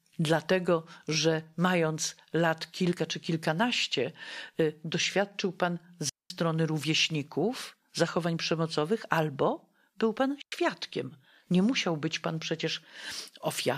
dlatego, że mając lat kilka czy kilkanaście, y, doświadczył Pan ze strony rówieśników zachowań przemocowych albo był Pan świadkiem? Nie musiał być pan przecież ofiarą.